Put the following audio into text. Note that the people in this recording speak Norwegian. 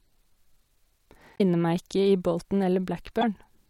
- egner meg ikke i Bolton eller Blackburn.